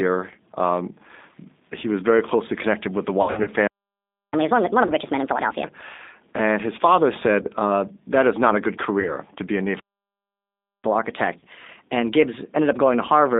Um, he was very closely connected with the Widener family. He was one of the, one of richest men in Philadelphia. And his father said, uh, That is not a good career to be a naval architect. And Gibbs ended up going to Harvard